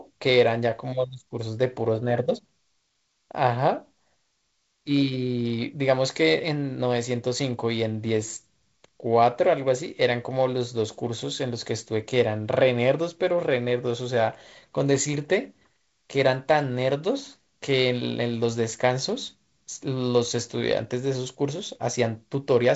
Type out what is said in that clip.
que eran ya como los cursos de puros nerdos. Ajá. Y digamos que en 905 y en diez cuatro algo así, eran como los dos cursos en los que estuve que eran re nerdos, pero re nerdos. O sea, con decirte que eran tan nerdos que en, en los descansos s- los estudiantes de esos cursos hacían tutorías